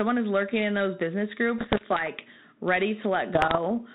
someone is lurking in those business groups that's like ready to let go